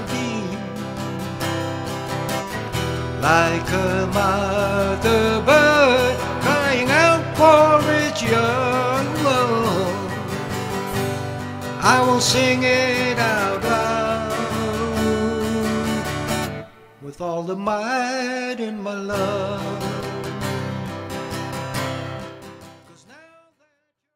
like a mother bird crying out for its young love. I will sing it out loud with all the might in my love. Cause now that